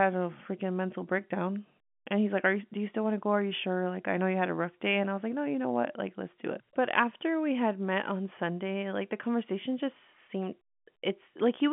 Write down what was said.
had a freaking mental breakdown and he's like, "Are you? Do you still want to go? Are you sure? Like, I know you had a rough day." And I was like, "No, you know what? Like, let's do it." But after we had met on Sunday, like the conversation just seemed it's like he